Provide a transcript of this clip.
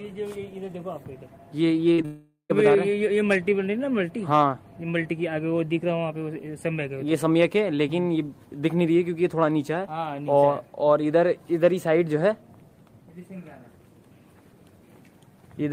जो ये इधर देखो आप ये ये इधर बता रहे हैं ये, मल्टी बन रही है ना मल्टी हाँ ये मल्टी की आगे वो दिख रहा है वहाँ पे सम्यक है ये सम्यक है लेकिन ये दिख नहीं रही है क्योंकि ये थोड़ा हाँ, नीचा है और और इधर इधर ही साइड जो है